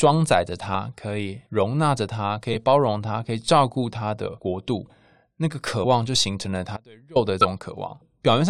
装载着他、可以容纳着他、可以包容他、可以照顾他的国度。那个渴望就形成了他肉的这种渴望。表面